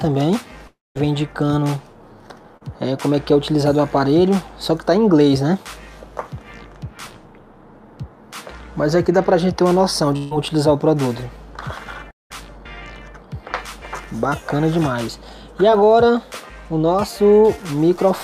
também, vem indicando é, como é que é utilizado o aparelho, só que está em inglês, né? Mas aqui dá pra gente ter uma noção de como utilizar o produto. Bacana demais. E agora o nosso microfone,